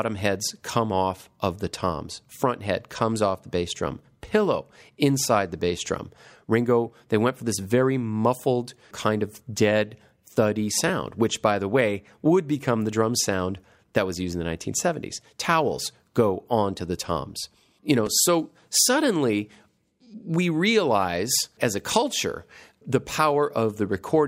heads come off of the toms, front head comes off the bass drum, pillow inside the bass drum. Ringo, they went for this very muffled, kind of dead, thuddy sound, which, by the way, would become the drum sound that was used in the 1970s. Towels go onto the toms. You know, so suddenly we realize as a culture the power of the recording